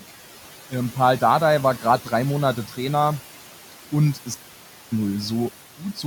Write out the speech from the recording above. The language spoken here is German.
ähm, Paul Dardai war gerade drei Monate Trainer und es 0. So gut, so